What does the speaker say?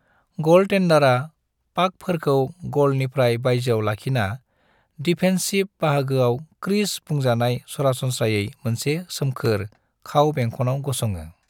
गलटेन्डारा पाकफोरखौ गलनिफ्राय बायजोआव लाखिना, डिफेन्सिफ बाहागोआव क्रीज बुंजानाय सरासनस्रायै मोनसे सोमखोर, खाव-बेंखनाव गसङो।